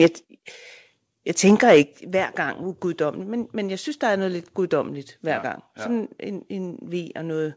jeg, jeg tænker ikke hver gang uguddommeligt, men, men jeg synes, der er noget lidt guddommeligt hver ja, gang. Ja. Sådan en, en vi og noget.